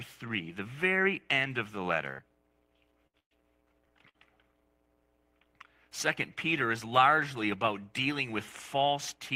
3, the very end of the letter. Second Peter is largely about dealing with false